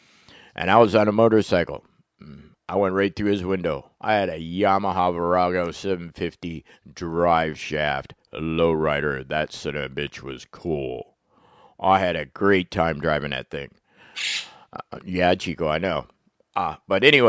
And I was on a motorcycle. Mm, I went right through his window. I had a Yamaha Virago 750 drive shaft lowrider. That son of a bitch was cool. I had a great time driving that thing. Uh, yeah, Chico, I know. Uh, but